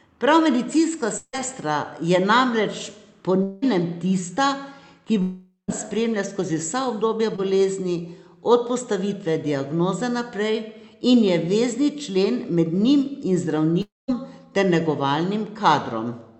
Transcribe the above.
Prav medicinska sestra je namreč po njenem tista, ki spremlja skozi vsa obdobja bolezni, od postavitve diagnoze naprej, in je vezni člen med njim in zdravnikom ter negovalnim kadrom.